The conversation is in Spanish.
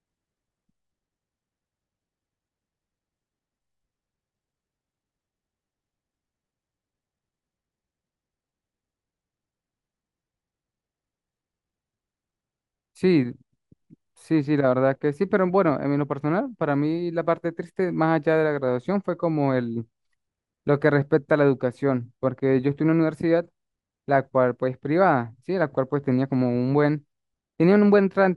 Sí, sí, sí, la verdad que sí, pero bueno, en lo personal, para mí la parte triste más allá de la graduación fue como el lo que respecta a la educación, porque yo estoy en una universidad, la cual pues privada, ¿sí? La cual pues tenía como un buen, tenía un buen ranking,